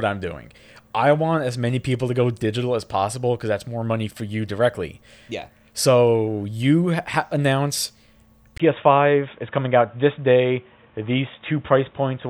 I'm doing. I want as many people to go digital as possible because that's more money for you directly. Yeah. So you ha- announce PS5 is coming out this day these two price points or